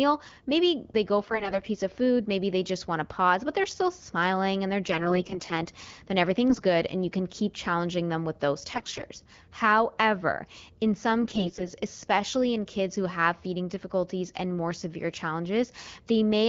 meal, maybe they go for another piece of food, maybe they just want to pause, but they're still smiling and they're generally content, then everything's good and you can keep challenging them with those textures structures. However, in some cases, especially in kids who have feeding difficulties and more severe challenges, they may